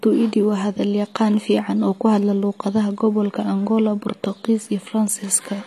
Matuidi waa hadal yaqaan fiican oo ku hadla luqadaha gobolka Angola, Boortaqiis, iyo Faransiiska.